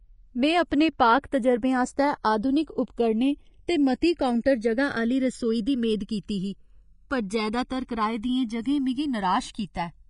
में अपने पाक तजरबें आस्तै आधुनिक उपकरणें ते मती काउंटर जगह आह्‌ली रसोई दी मेद कीती ही, पर जैदातर कराए दियें जगहें मिगी निराश कीता ऐ।